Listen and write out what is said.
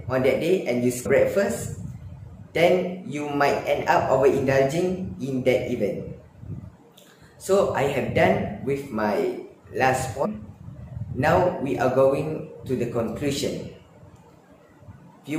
on that day and you skip breakfast then you might end up overindulging in that event. So I have done with my last point. Now we are going to the conclusion.